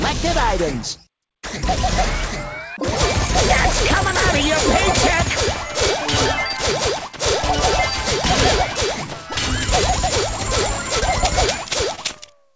selected items. That's coming out of your paycheck! Money,